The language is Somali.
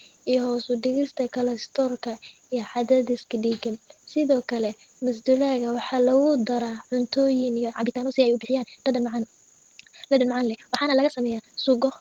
iyo hoos u dhigista kolestaroolka iyo cadaadiska dhiigga. Sidoo kale, masdulaagga waxaa lagu daraa cuntooyin iyo cabitaano si uu u bixiyo dhadhan macaan-dhanaan leh, waxaana laga sameeyaa